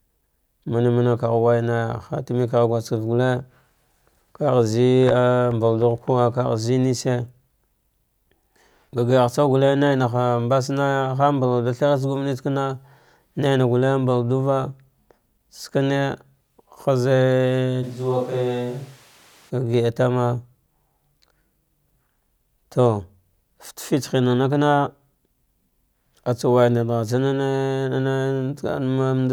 mate mane kagh wainaya hartemavegh guskefte gulle, vagh ze mbalavugh kuve kagh zzenisa ga garahhatsa gulle, nainaha mbasnaya har mballardur theretsa gomnits kana, naviguite mbalhva skene haze juweve ka gida tana to fate fits hinana kana stsa wainanatsene ane ane amn.